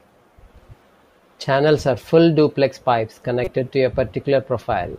Channels are full-duplex pipes connected to a particular profile.